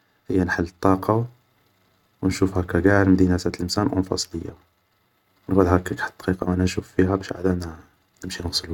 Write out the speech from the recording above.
هي نحل الطاقة و نشوف هاكا قاع لمدينة تاع تلمسان اونفاص ليا, و نقعد هاكك حا الدقيقة و انا نشوف فيها باش عادا نا نمشي نغسل